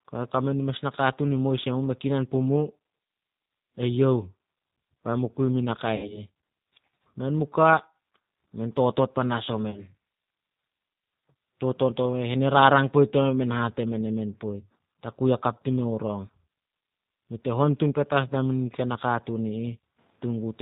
kame mes nakatuun i mois emu, mei kainan pumu eyouh bai mu kai mui nak ih." Men mu ka, men totot panas omen, totot omen, henarang poit omen. Be men e hate men emen poit. "Ta kui hakap di meo rong. Nit e hon tun petas dia nika tin nakatun i ih, tun gu